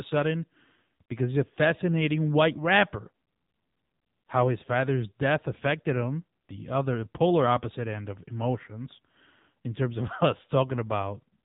sudden because he's a fascinating white rapper. How his father's death affected him, the other polar opposite end of emotions, in terms of us talking about